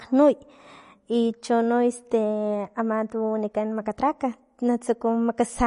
i chono este ama tu wanikan macatraca natsuku makasanan